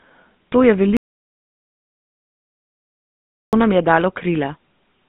To je veliko,' nam je dalo krila.